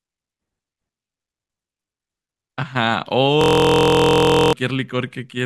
Ajá. ¿O cualquier licor que